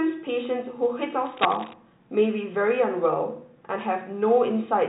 patients who hits our staff may be very unwell and have no insight